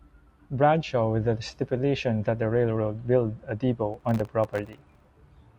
Bradshaw with the stipulation that the railroad build a depot on the property.